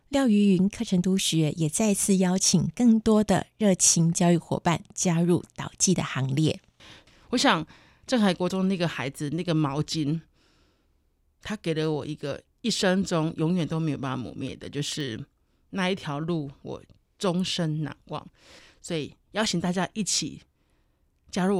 廖云云课程督学也再次邀请更多的热情教育伙伴加入导记的行列。我想，郑海国中那个孩子那个毛巾，他给了我一个一生中永远都没有办法磨灭的，就是那一条路，我终身难忘。所以，邀请大家一起。加入我